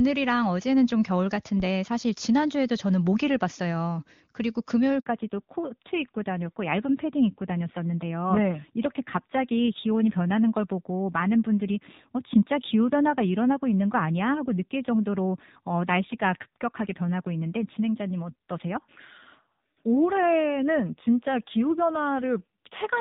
오늘이랑 어제는 좀 겨울 같은데 사실 지난주에도 저는 모기를 봤어요. 그리고 금요일까지도 코트 입고 다녔고 얇은 패딩 입고 다녔었는데요. 네. 이렇게 갑자기 기온이 변하는 걸 보고 많은 분들이 어, 진짜 기후변화가 일어나고 있는 거 아니야? 하고 느낄 정도로 어, 날씨가 급격하게 변하고 있는데 진행자님 어떠세요? 올해는 진짜 기후 변화를